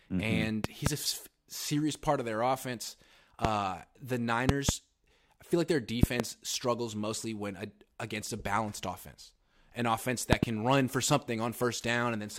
Mm-hmm. And he's a f- serious part of their offense. Uh, the Niners, I feel like their defense struggles mostly when a, against a balanced offense an offense that can run for something on first down and then set